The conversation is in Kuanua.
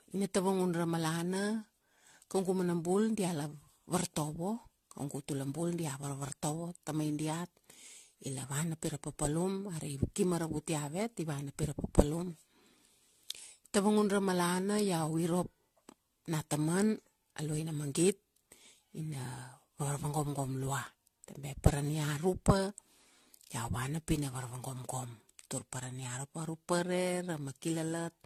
ina tavangun ra malana, kaugu mana bul diala vartovo, kaugu utula bul dia varvartovo, tamai diat, ila vana pira papalum ari ki maravutia avet i vana pi ra papalum. Tavangun ra malana iau irop, nataman, a luaina magit, ina varvagomgom lua. Tabe pa ra niarupa, iau vana pina varvagomgom. Tur pa ra niarupa, arupare ra makilalat,